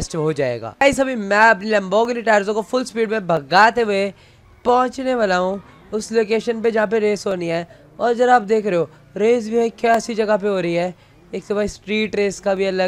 test हो जाएगा ऐसे अभी मैं अपनी लंबोगनी टायर्सों को फुल स्पीड में भगाते हुए पहुँचने वाला हूँ उस लोकेशन पर जहाँ पे रेस होनी है और ज़रा आप देख रहे हो रेस भी है कैसी जगह पर हो रही है एक तो भाई स्ट्रीट रेस का भी अलग